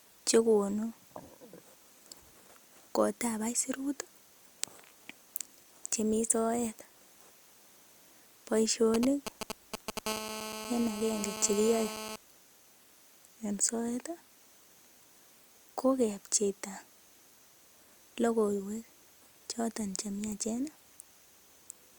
chekonu koot ap aisurut chemi soet boishonik en akenge chekiyoei en soet ko kepcheita lokoiwek chotok chemiachen